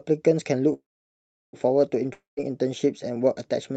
applicants can look forward to interesting internships and work attachments